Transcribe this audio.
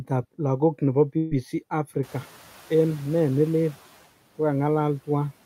tab lagok nebo BBC Africa eng Ne Neleel konga'ngalal tuwan.